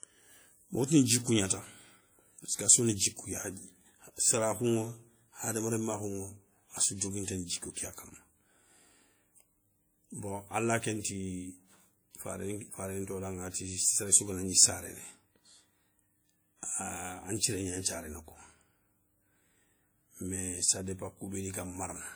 bon wo tini djikou gna ta pask assouni djikou ké ya, hadj sarakhou ŋa, hadama rémakhou ŋa assou dioguinténa djikou kéya kama. Bon ala kénti faré faréntodaŋa ati sérésou ganagni saréné, an thiré gna nthiaréné kwa, mais sa dépa kou béni ga marana